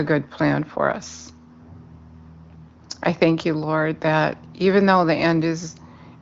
good plan for us. I thank you, Lord, that even though the end is